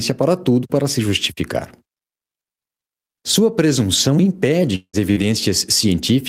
para tudo para se justificar. Sua presunção impede evidências científicas